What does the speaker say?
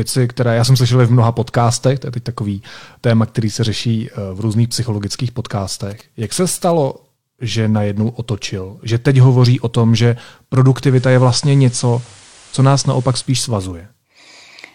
věci, které já jsem slyšel v mnoha podcastech, to je teď takový téma, který se řeší eh, v různých psychologických podcastech. Jak se stalo, že najednou otočil, že teď hovoří o tom, že produktivita je vlastně něco, co nás naopak spíš svazuje?